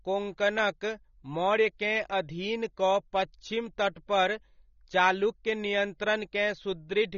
कोङ्कणक मौर्यकेँ अधीन कऽ पच्छिम तटपर चालुक्य नियन्त्रणकेँ सुदृढ़